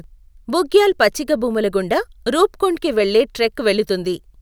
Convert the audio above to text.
బుగ్యాల్ పచ్చికభూముల గుండా రూప్కుండ్కి వెళ్లే ట్రెక్ వెళుతుంది.